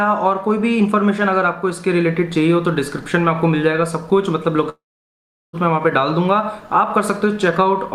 आया और कोई भी इन्फॉर्मेशन अगर आपको इसके रिलेटेड चाहिए हो तो डिस्क्रिप्शन में आपको मिल जाएगा सब कुछ मतलब लोकेशन मैं वहाँ पर डाल दूंगा आप कर सकते हो चेकआउट